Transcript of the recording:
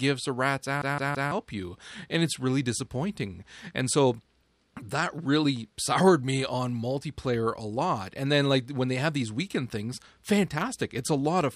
gives a rat's ass help you and it's really disappointing and so that really soured me on multiplayer a lot. And then like when they have these weekend things, fantastic. It's a lot of